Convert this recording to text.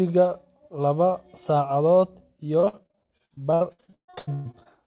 guriga laba saacadood iyo badh ka dib